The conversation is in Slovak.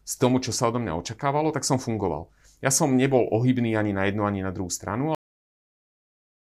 s tomu, čo sa odo mňa očakávalo, tak som fungoval. Ja som nebol ohybný ani na jednu, ani na druhú stranu,